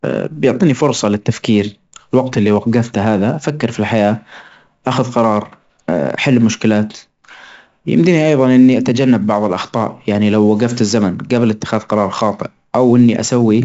بيعطيني فرصة للتفكير الوقت اللي وجفته هذا افكر في الحياة اخذ قرار احل مشكلات يمديني ايظا اني اتجنب بعظ الاخطاء يعني لو وجفت الزمن جبل اتخاذ قرار خاطئ او اني اسوي